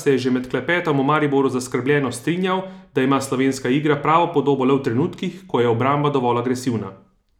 se je že med klepetom v Mariboru zaskrbljeno strinjal, da ima slovenska igra pravo podobo le v trenutkih, ko je obramba dovolj agresivna.